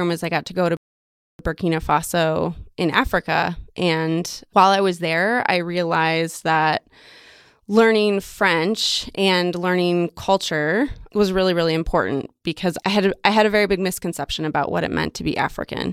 was I got to go to Burkina Faso in Africa. And while I was there, I realized that learning French and learning culture was really really important because I had I had a very big misconception about what it meant to be African.